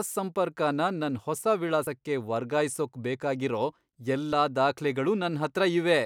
ಸಂಪರ್ಕನ ನನ್ ಹೊಸ ವಿಳಾಸಕ್ಕೆ ವರ್ಗಾಯ್ಸೋಕ್ ಬೇಕಾಗಿರೋ ಎಲ್ಲಾ ದಾಖ್ಲೆಗಳೂ ನನ್ಹತ್ರ ಇವೆ.